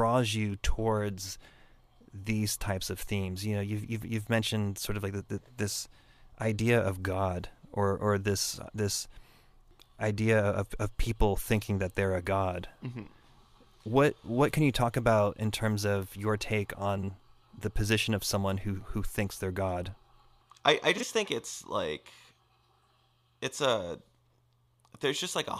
draws you towards these types of themes. You know, you've you've, you've mentioned sort of like the, the, this idea of God or or this this idea of, of people thinking that they're a god. Mm-hmm. What what can you talk about in terms of your take on the position of someone who who thinks they're God? I I just think it's like it's a there's just like a